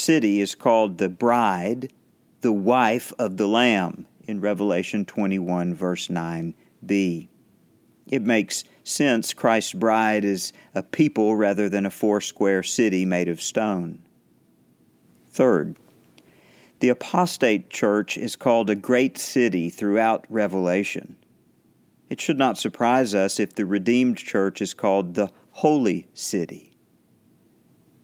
city is called the bride, the wife of the Lamb in Revelation 21, verse 9b. It makes sense Christ's bride is a people rather than a four square city made of stone. Third, the apostate church is called a great city throughout Revelation. It should not surprise us if the redeemed church is called the holy city.